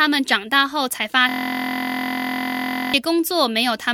们长大后才发些工作没有他们